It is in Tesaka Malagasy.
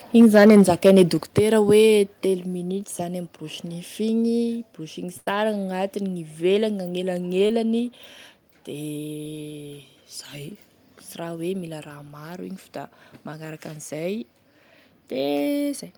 Igny zany e zakaine dokotera hoe telo minitry zany e miborosy nify igny, borosogny sara gn'agnatiny, gn'ivelany, gn'agnelagnelany, de zay, sy raha hoe mila raha maro, fa da magnaraka an'izay de zay.